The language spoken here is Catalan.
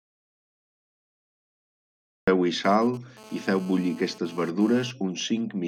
poseu-hi sal i feu bullir aquestes verdures uns cinc